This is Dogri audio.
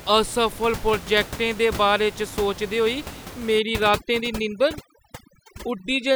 असफल प्रोजैक्टै दे बारे च सोचदे होई मेरी रातें दी नींदर उड्डी